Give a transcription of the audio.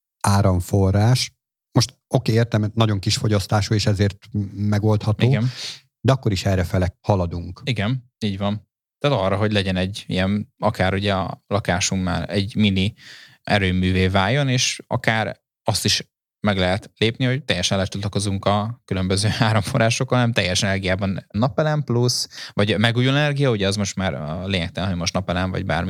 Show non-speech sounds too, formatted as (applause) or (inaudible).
áramforrás, most oké, okay, értem, nagyon kis fogyasztású, és ezért megoldható, Igen. de akkor is errefele haladunk. Igen, így van. Tehát arra, hogy legyen egy ilyen, akár ugye a lakásunk már egy mini erőművé váljon, és akár azt is meg lehet lépni, hogy teljesen lecsatlakozunk a különböző (laughs) áramforrásokkal, hanem teljes energiában napelem plusz, vagy megújuló energia, ugye az most már a lényegtelen, hogy most napelem, vagy bármilyen